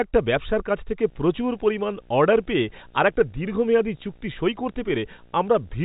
একটা ব্যবসার কাছ থেকে প্রচুর পরিমাণ অর্ডার পেয়ে আর একটা দীর্ঘমেয়াদি চুক্তি সই করতে পেরে আমরা